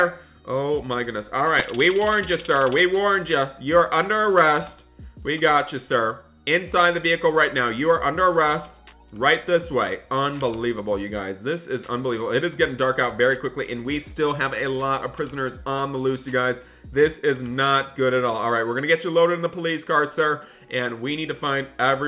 Oh my goodness. All right, we warned you, sir. We warned you. You're under arrest. We got you, sir. Inside the vehicle right now. You are under arrest right this way. Unbelievable, you guys. This is unbelievable. It is getting dark out very quickly, and we still have a lot of prisoners on the loose, you guys. This is not good at all. All right, we're going to get you loaded in the police car, sir, and we need to find everybody